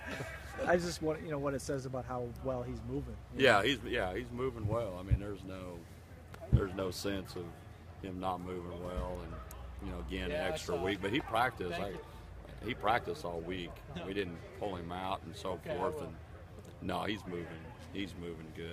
just want you know what it says about how well he's moving. Yeah, know? he's yeah he's moving well. I mean, there's no there's no sense of him not moving well, and you know, again, yeah, extra week. But he practiced he practiced all week. We didn't pull him out and so okay, forth. And no, he's moving. He's moving good.